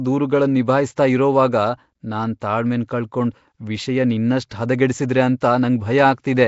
ದೂರುಗಳನ್ ನಿಭಾಯಿಸ್ತ ಇರೋವಾಗ ನಾನ್ ತಾಳ್ಮೆನ್ ಕಳ್ಕೊಂಡ್ ವಿಷಯನ್ ಇನ್ನಷ್ಟ್ ಹದಗೆಡಿಸಿದ್ರೆ ಅಂತ ನಂಗ್ ಭಯ ಆಗ್ತಿದೆ.